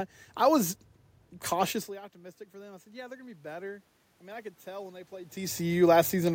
I, I was cautiously optimistic for them. I said, yeah, they're going to be better. I mean, I could tell when they played TCU last season